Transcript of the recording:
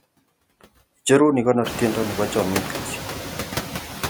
Ijerun ikonor tiendo nepo chomyet kaseet